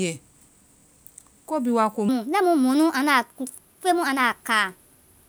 ye. Ko bi wa komu lɛi mu, mɔnu-kiimu anda kaa,